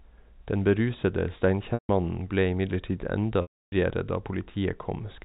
Den berusede Steinkjer-mannen ble imidlertid enda ivrigere da politiet kom,